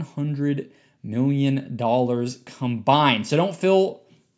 100 million dollars combined. So don't feel